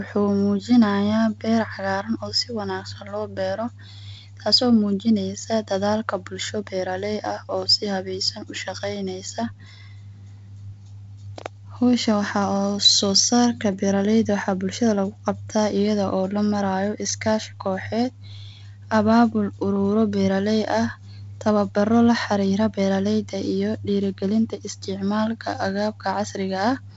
wuxu mujinaya beer cagaran oo si wanagsaan loo beero taaso mujinayso dadalka bulsho beera lay ah oo si habeesan ushaqanysa. Meshan waxa so sarka beera layda bulshada lagu qabtaa ayadho lamarayo iskashi kooxyeed ababul urora beera lay aah tawabaro laxariro beeralayda iyo dirigalinta isticmalka agabka casirga ah.